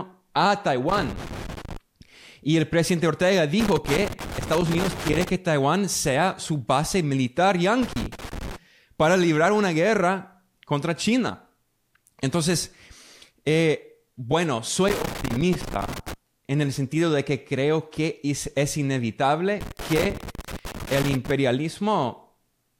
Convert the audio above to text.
a Taiwán. Y el presidente Ortega dijo que Estados Unidos quiere que Taiwán sea su base militar yanqui para librar una guerra contra China. Entonces, eh, bueno, soy optimista en el sentido de que creo que es, inevitable que el imperialismo